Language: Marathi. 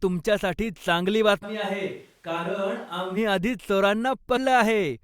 तुमच्यासाठी चांगली बातमी आहे, कारण आम्ही आधीच चोरांना पकडलं आहे.